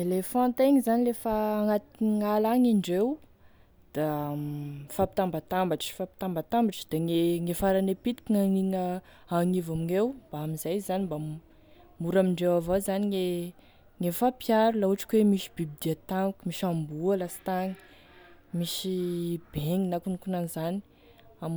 Gn'elefanta igny zany lefa agnatiny ala agny indreo da mifampitambatambatry mifampitambatambatry da gne farany e pitiky gnaniny agn'ivo amigneo mba amin'izay izy zany mba mora am'indreo avao zany gne gne mifampiaro, laha ohatry ka hoe misy biby dia tampoky, misy amboa lasitagny, misy bengy na akonakoan'izany hamono